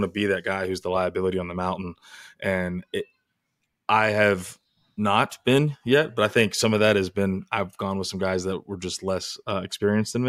to be that guy who's the liability on the mountain, and it, I have not been yet, but I think some of that has been I've gone with some guys that were just less uh, experienced than